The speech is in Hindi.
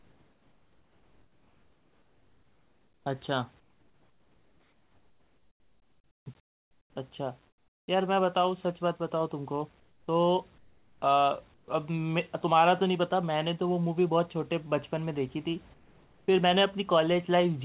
अच्छा अच्छा यार मैं बताऊँ सच बात बताऊँ तुमको तो अ, अब मैं तुम्हारा तो नहीं पता मैंने तो वो मूवी बहुत छोटे बचपन में देखी थी फिर मैंने अपनी कॉलेज लाइफ